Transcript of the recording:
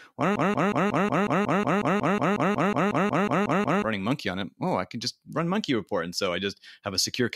Why don't running Munki on it. Oh, I can just run MunkiReport. And so I just have a secure